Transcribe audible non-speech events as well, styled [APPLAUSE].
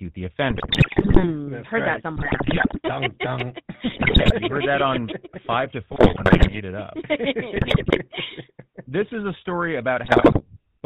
the offenders. [LAUGHS] Mm, heard right. that somewhere. Yeah. [LAUGHS] dun, dun. [LAUGHS] yeah, you heard that on 5 to 4 when I made it up. this is a story about how